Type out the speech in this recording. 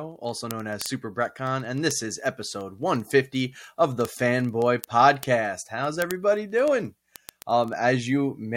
also known as Super BrettCon, and this is episode 150 of the Fanboy Podcast. How's everybody doing? Um, as you may